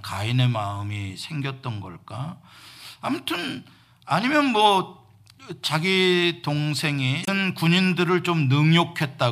가인의 마음이 생겼던 걸까? 아무튼 아니면 뭐 자기 동생이 다른 군인들을 좀 능욕했다고